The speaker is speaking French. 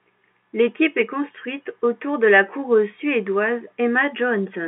L'équipe est construite autour de la coureuse suédoise Emma Johansson.